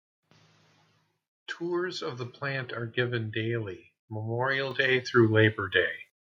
Tours of the powerplant are given daily, Memorial Day through Labor Day.